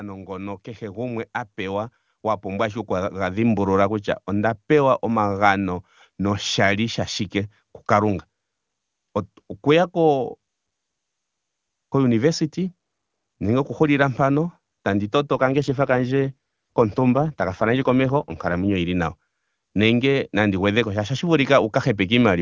ngono kehe gumwe a pewa wa pumbwa shike okuga dhimbulula kutya onda pewa omagano noshali shashike ku kalunga. Okuya ko university nenge oku hulila mpano. tandi toto okangeshefa kandje kontumba. taka falandje komeho. onkalamwenyo oyili nawa. Nenge nandi gwedheko molwaashoka ohashi vulika wuka hepeke iimaliwa